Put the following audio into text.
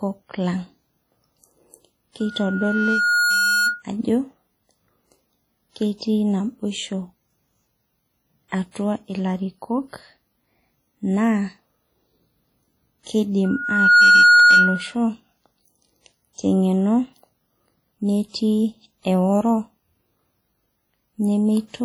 lang'. Kitodolu ena ajo ketii naboisho atua ilarikook naa kidim atorik olosho teng'eno meetii eoro nemeitoki